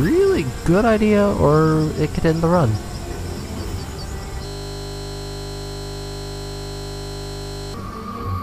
really good idea or it could end the run.